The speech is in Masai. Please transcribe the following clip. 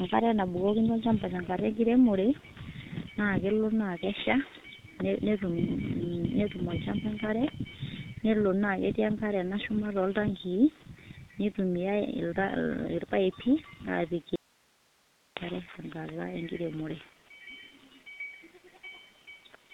enkare nabukokini olchamba tenkata enkiremore, naa kelo na kesha, netum olchamba enkare. Nelo na ketii enkare nashuma toltankii, nitumiai irpaipi apikie enkare tenkata enkiremore.